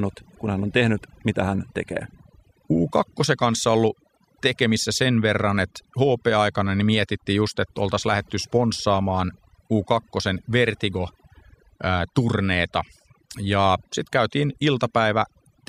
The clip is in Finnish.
kun hän on tehnyt, mitä hän tekee. U2 kanssa ollut tekemissä sen verran, että HP-aikana niin mietittiin just, että oltaisiin lähetty sponssaamaan U2 Vertigo-turneeta. Ja sitten käytiin iltapäivä